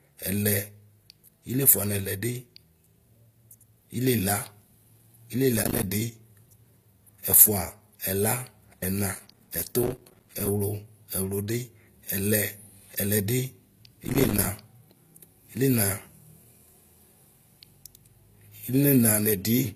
ɛlɛ iliefuanɛlɛdi, ilielɣ. ilielɣnɛdi, ɛfua, ɛla, ɛna, ɛtu, ɛlwlʋ, ɛwludʋ, ɛlɛ, ɛlɛdʋ, ilienɣ. ilienanɛdʋ,